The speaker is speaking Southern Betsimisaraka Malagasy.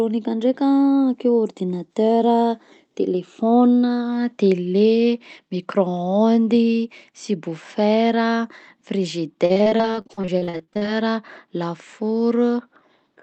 ndraika an: akeo ordinatera, telefona, tele, micro ondy, subwoofer, frigidaire, congelateur, lafaoro,